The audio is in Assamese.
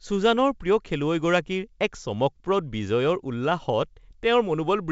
চুজানৰ প্ৰিয় খেলুৱৈগৰাকীৰ এক চমকপ্ৰদ বিজয়ৰ উল্লাসত তেওঁৰ মনোবল